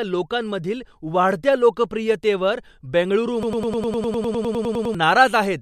लोकांमधील वाढत्या लोकप्रियतेवर बेंगळुरूमधील नाराज आहेत.